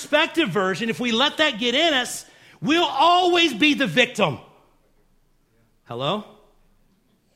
perspective version, if we let that get in us, we'll always be the victim. Hello?